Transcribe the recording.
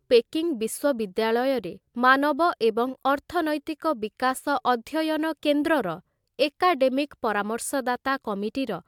packing ବିଶ୍ୱବିଦ୍ୟାଳୟରେ ମାନବ ଏବଂ ଅର୍ଥନୈତିକ ବିକାଶ ଅଧ୍ୟୟନ କେନ୍ଦ୍ରର ଏକାଡେମିକ୍‌ ପରାମର୍ଶଦାତା କମିଟିର